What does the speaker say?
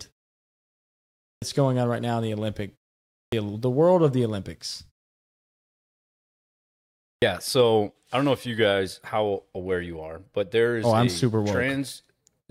That's going on right now in the Olympic, the the world of the Olympics. Yeah. So I don't know if you guys how aware you are, but there is oh, I'm super woke. trans.